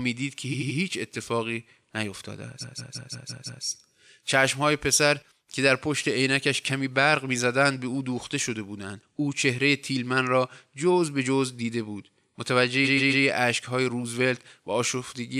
میدید که هیچ اتفاقی نیفتاده است چشمهای پسر که در پشت عینکش کمی برق میزدند به او دوخته شده بودند او چهره تیلمن را جز به جز دیده بود متوجه اشکهای روزولت و آشفتگی